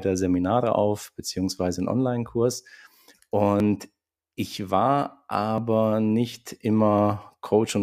weiter Seminare auf, beziehungsweise einen Online-Kurs. Und ich war aber nicht immer Coach und